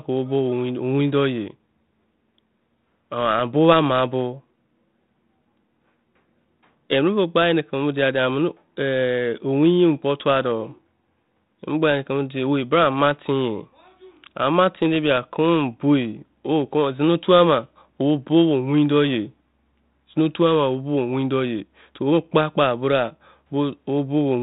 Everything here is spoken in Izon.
gug win doi-ye emene gba enekeme ma. bodi sera bode ama tein. zini otu ama bo-pre